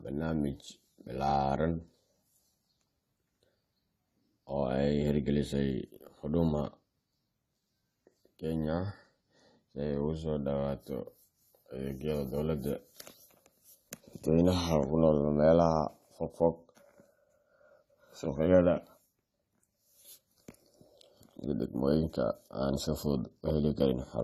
barnaamij ballaaran oo ay hirgelisay Huduma Kenya si ay ugu soo dhowaato adeegyada dowladda dadweynaha ku nool meelaha fogfog, suuqyada, iyo degmooyinka aan si fudud u heli karin